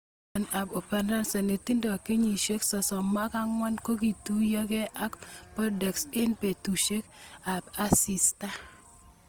emonoton ab Ufaransa netindo kenyisiek 34 kokituyoge ak Bordeaux eng' betusiek ab asista.